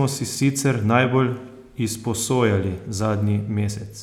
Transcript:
si sicer najbolj izposojali zadnji mesec?